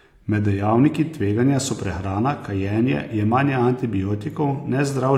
Med dejavniki tveganja so prehrana, kajenje, jemanje antibiotikov, nezdrav